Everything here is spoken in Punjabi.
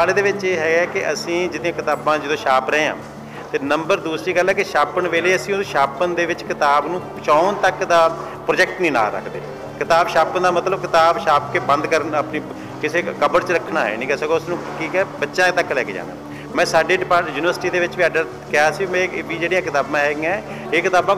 ਇਹਦੇ ਵਿੱਚ ਇਹ ਹੈਗਾ ਕਿ ਅਸੀਂ ਜਿਹੜੀਆਂ ਕਿਤਾਬਾਂ ਜਦੋਂ ਛਾਪ ਰਹੇ ਹਾਂ ਤੇ ਨੰਬਰ ਦੂਸਰੀ ਗੱਲ ਹੈ ਕਿ ਛਾਪਣ ਵੇਲੇ ਅਸੀਂ ਉਹ ਛਾਪਣ ਦੇ ਵਿੱਚ ਕਿਤਾਬ ਨੂੰ ਪਹੁੰਚਾਉਣ ਤੱਕ ਦਾ ਪ੍ਰੋਜੈਕਟ ਨਹੀਂ ਨਾ ਰੱਖਦੇ ਕਿਤਾਬ ਛਾਪਣ ਦਾ ਮਤਲਬ ਕਿਤਾਬ ਛਾਪ ਕੇ ਬੰਦ ਕਰਨ ਆਪਣੀ ਕਿਸੇ ਕਬਰ 'ਚ ਰੱਖਣਾ ਹੈ ਨਹੀਂ ਕਿ ਸਗੋਂ ਉਸ ਨੂੰ ਕੀ ਕਹੇ ਬੱਚਾ ਤੱਕ ਲੈ ਕੇ ਜਾਣਾ ਮੈਂ ਸਾਡੇ ਡਿਪਾਰਟਮੈਂਟ ਯੂਨੀਵਰਸਿਟੀ ਦੇ ਵਿੱਚ ਵੀ ਆਰਡਰ ਕਿਹਾ ਸੀ ਮੈਂ ਵੀ ਜਿਹੜੀਆਂ ਕਿਤਾਬਾਂ ਹੈਗੀਆਂ ਇਹ ਕਿਤਾਬਾਂ